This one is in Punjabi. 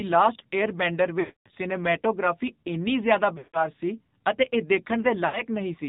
ਲਾਸਟ ਏਅਰਬੈਂਡਰ" ਵਿੱਚ ਸਿਨੇਮੈਟੋਗ੍ਰਾਫੀ ਇੰਨੀ ਜ਼ਿਆਦਾ ਸੀ ਅਤੇ ਇਹ ਦੇਖਣ ਦੇ ਲਾਇਕ ਨਹੀਂ